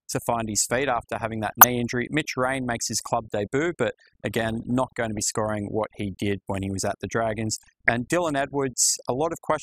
to find his feet after having that knee injury. Mitch Rein makes his club debut, but again, not going to be scoring what he did when he was at the Dragons. And Dylan Edwards, a lot of